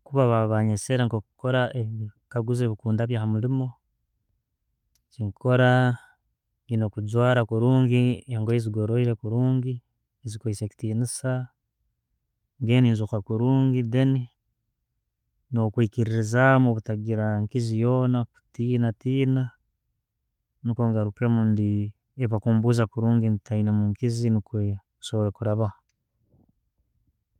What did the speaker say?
Kuba baba banyesere kukora ebikaguzo ebikundabya hamulimu kyenkukora, nina kugwara kurungi, engoye zigoirere kurungi, ezikuhesa ekitinisa, then nenzoka kurungi then nokwikirizamu obutagira nkizi yoona no'kutinatina nikongarukemu kurungi byebakumbuza ntaina nkizi niko sobore kubaho kurabaho.